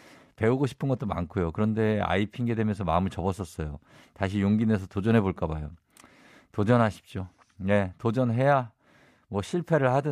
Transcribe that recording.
배우고 싶은 것도 많고요. 그런데 아이 핑계 대면서 마음을 접었었어요. 다시 용기 내서 도전해 볼까 봐요. 도전하십시오. 예, 도전해야 뭐 실패를 하든